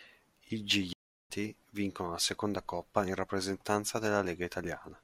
I Gigliati vincono la seconda Coppa in rappresentanza della lega italiana.